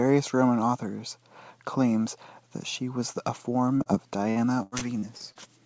Various Roman authors claims that she was a form of Diana or Venus.